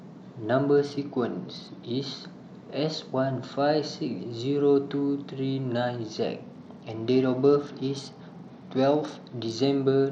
Number sequence IS S one five six Zero two three nine Z and Date of birth IS twelve December